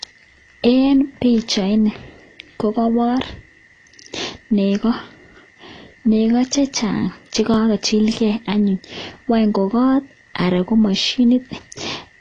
En pichaini ko kobor nekoo, nekoo chechang cekachilke anyun, wany ko koot anan ko moshinit,